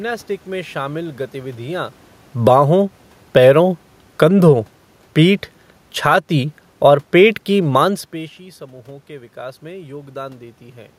Gymnastic में शामिल गतिविधियाँ बाहों, पैरों, कंधों, पीठ, छाती और पेट की माँसपेशी समूहों के विकास में योगदान देती हैं।